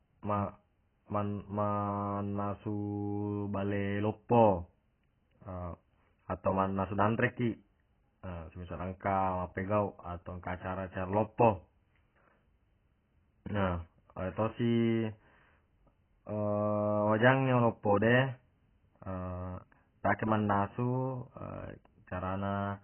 ma- mannasu bale loppo atau mannasu nanre kiq semisal engka mappegauq atau engka acara-acara loppo na tosi wajangnge maloppo de pake mannasu carana